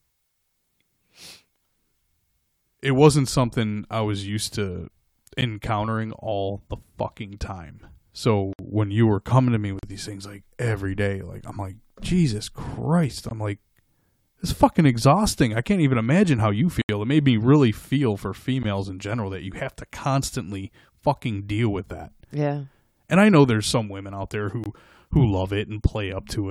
It wasn't something I was used to encountering all the fucking time. So when you were coming to me with these things like every day, like I'm like, Jesus Christ. I'm like, it's fucking exhausting. I can't even imagine how you feel. It made me really feel for females in general that you have to constantly fucking deal with that. Yeah. And I know there's some women out there who who love it and play up to